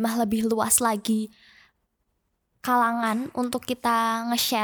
lebih luas lagi kalangan untuk kita nge-share